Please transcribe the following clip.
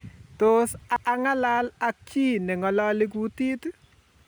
tos ang'alal ak chii ne ngaloli kutit